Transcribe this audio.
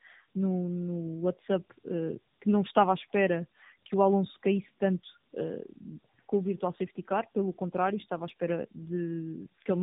no, no WhatsApp uh, que não estava à espera que o Alonso caísse tanto uh, com o Virtual Safety Car, pelo contrário, estava à espera de, de que ele